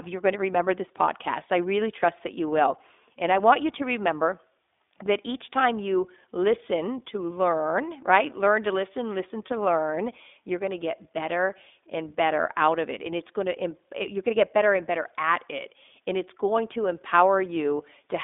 you're going to remember this podcast. I really trust that you will. And I want you to remember that each time you listen to learn, right? Learn to listen, listen to learn, you're going to get better and better out of it. And it's going to, you're going to get better and better at it. And it's going to empower you to